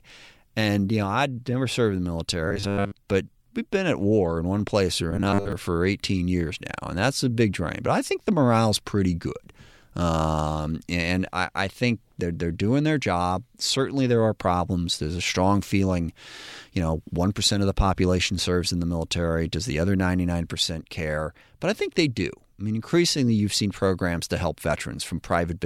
and you know, I never served in the military, so I, but we've been at war in one place or another for 18 years now, and that's a big drain. But I think the morale's pretty good. Um, and I, I, think they're, they're doing their job. Certainly, there are problems. There's a strong feeling, you know, 1% of the population serves in the military. Does the other 99% care? But I think they do. I mean, increasingly, you've seen programs to help veterans from private